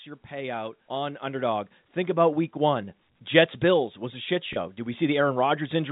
your payout on underdog. Think about week one. Jets Bills was a shit show. Did we see the Aaron Rodgers injury